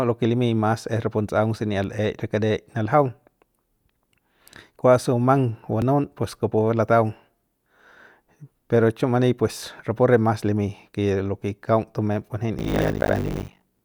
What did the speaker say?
lo ke limi mas es rapu ndatsꞌaung se ni'iat l'ey re kareik naljaung kua se bumang bunun pues kupu lataung pero chiu mani pues rapu re mas limi ke de lo ke kaung tumem kunji'ia ya nipep limin.